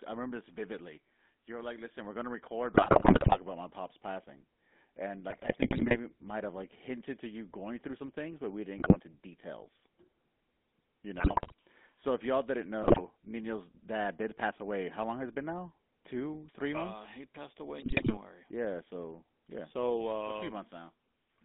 I remember this vividly. You're like, listen, we're gonna record, but I don't want to talk about my pop's passing. And like, I think we maybe might have like hinted to you going through some things, but we didn't go into details. You know. So if y'all didn't know, Nino's dad did pass away. How long has it been now? Two, three uh, months. Uh, he passed away in January. Yeah. So yeah. So uh, a few uh, months now